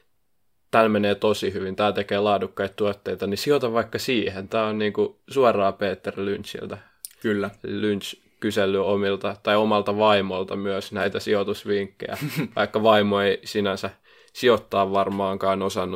täällä menee tosi hyvin, tämä tekee laadukkaita tuotteita, niin sijoita vaikka siihen. Tämä on niinku suoraan Peter Lynchiltä. Kyllä. Lynch kysely omilta tai omalta vaimolta myös näitä sijoitusvinkkejä, vaikka vaimo ei sinänsä sijoittaa varmaankaan osannut,